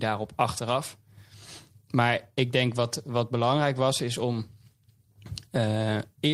daarop achteraf. Maar ik denk wat, wat belangrijk was, is om eh,